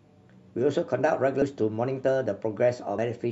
we also conduct regular to monitor the progress of